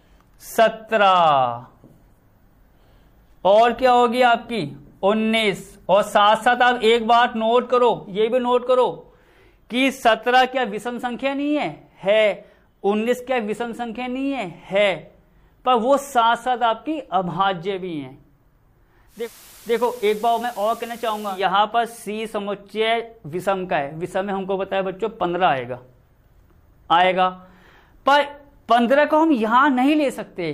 सत्रह और क्या होगी आपकी उन्नीस और साथ साथ आप एक बार नोट करो ये भी नोट करो कि सत्रह क्या विषम संख्या नहीं है है उन्नीस क्या विषम संख्या नहीं है है पर वो साथ साथ आपकी अभाज्य भी हैं देखो एक बार मैं और कहना चाहूंगा क्योंकि यहां पर सी समुच्चय विषम का है विषम में हमको बताया बच्चों पंद्रह आएगा आएगा पर पंद्रह को हम यहां नहीं ले सकते